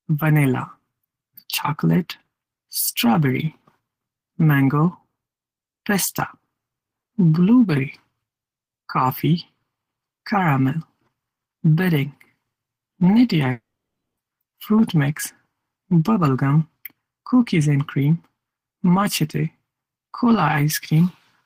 وانیلا، چاکلیټ، سټرابیري، منګو، پیستا، بلو بيري، کافی، کارمیل، بډینګ، نټی فروټ مکس، ببلګم، کوکيز اینډ کریم، ماچټي، کولا ایسکریم،